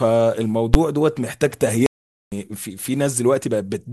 فالموضوع دوت محتاج تهيئة يعني في في ناس دلوقتي بقت